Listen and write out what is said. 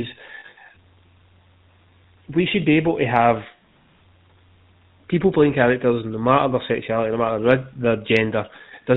we should be able to have people playing characters, no matter their sexuality, no matter their gender, it doesn't